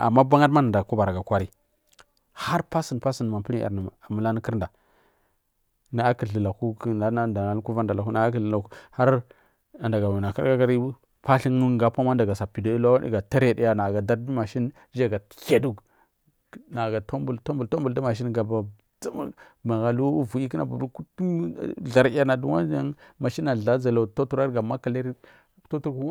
aban ari naja a kuɓari aga ku ari har passing passing du manpilwu ga miliya du ku yarda nafa a kutha laku nada awi lakuku pathuga sa pida ulagu nayagasa daja du mashi nayasa sa tambul tambul du mashin magu ulu du viyu ku da mashin barya na dugura mashin zla ga makaliri woo